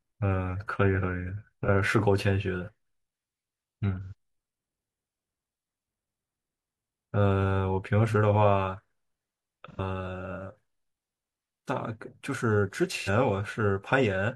嗯，可以可以，呃，是够谦虚的，嗯。呃，我平时的话，呃，大概就是之前我是攀岩，